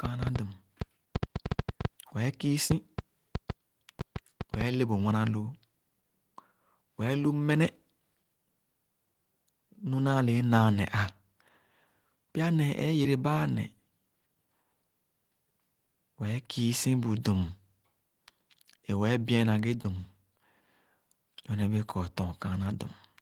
kàànà dum, wɛɛ kiisi, wɛɛ lebu wanaloo, wɛɛ lu mene; nu naale é naa neh ā. Pya nee ēē yereba ā neh. Wee kiisi bu dum, ē wɛɛ bien na ghé dum, nyorne bēē kor ō tōn kàànà dum.